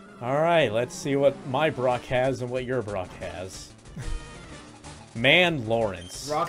Alright, let's see what my Brock has and what your Brock has. Man Lawrence.